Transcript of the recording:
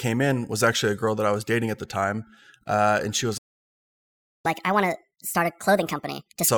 came in was actually a girl that I was dating at the time. Uh, and she was like, I want to start a clothing company to sell